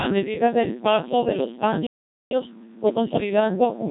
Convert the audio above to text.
A medida del paso de los años, fue consolidando un